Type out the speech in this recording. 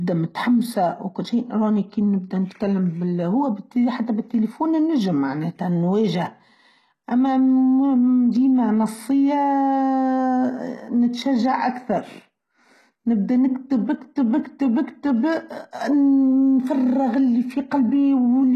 نبدأ متحمسه و كل شئ أراني كي نبدأ نتكلم بال هو بال حتى بالتليفون نجم معناتا نواجه أنا نديمه نصيه ااااا نتشجع أكثر نبدأ نكتب نكتب نكتب ننننفرررغ إلي في قلبي و